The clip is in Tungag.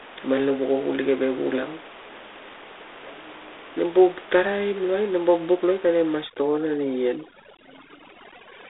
neman lo voko kuli keve vul ang. Nempo taraim luai, nempo buk luai ta nem mas togon ani ien.